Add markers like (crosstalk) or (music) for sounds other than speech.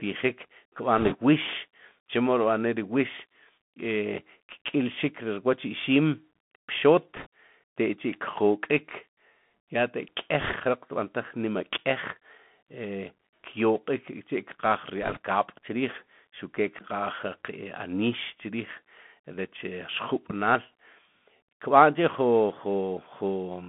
ktijik kb'aan re wiix chemo rb'anik ri wiix e (hesitation) kk'ilxik ri rwooch ixim, pxoot tek'chi'kjok'ik ya taq kéej jroq tb'antaj nima k'eej e (hesitation) kyoq'ik k'chi' kqaaj rya'l kaab'chriij, xuq kee kqaaj qe aniix chriij rech rjub'naal kb'aan k'chi'jun ju ju